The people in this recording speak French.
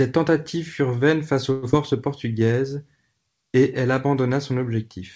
tentatives furent vaines face aux forces portugaises, et elle abandonna son objectif.